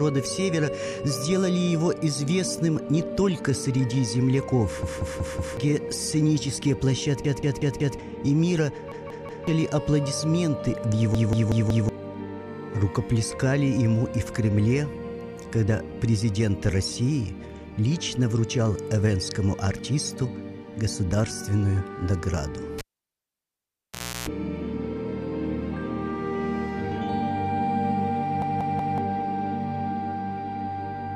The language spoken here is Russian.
народов Севера сделали его известным не только среди земляков. Многие сценические площадки России и мира слышали аплодисменты в его честь. Рукоплескали ему и в Кремле – когда президент России лично вручал эвенскому артисту государственную награду.